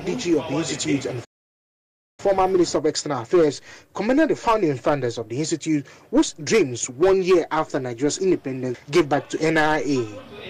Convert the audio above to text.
DG of the Institute and former Minister of External Affairs, commended the founding founders of the Institute, whose dreams one year after Nigeria's independence gave back to NIIA.